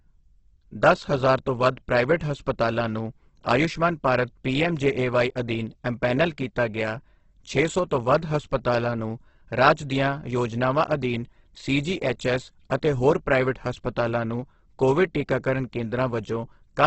ਦਸ ਹਜ਼ਾਰ ਤੋਂ ਵੱਧ ਪ੍ਰਾਈਵੇਟ ਹਸਪਤਾਲਾਂ ਨੂੰ ਆਯੁਸ਼ਮਾਨ ਭਾਰਤ ਪੀਐਮ ਜੇਏਵਾਈ ਅਧੀਨ ਐਮਪੈਨਲ ਕੀਤਾ ਗਿਆ, ਛੇ ਸੌ ਤੋਂ ਵੱਧ ਹਸਪਤਾਲਾਂ ਨੂੰ ਰਾਜ ਦੀਆਂ ਯੋਜਨਾਵਾਂ ਅਧੀਨ ਸੀਜੀਐਚਐਸ ਅਤੇ ਹੋਰ ਪ੍ਰਾਈਵੇਟ ਹਸਪਤਾਲਾਂ ਨੂੰ ਕੋਵਿਡ ਟੀਕਾਕਰਨ ਕੇਂਦਰਾਂ ਵਜੋਂ ਕੰਮ